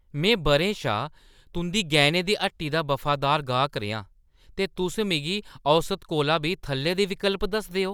में बʼरें शा तुंʼदी गैह्‌नें दी हट्टी दा वफादार गाह्क रेहा आं, ते तुस मिगी औसत शा बी थल्ले दे विकल्प दसदे ओ?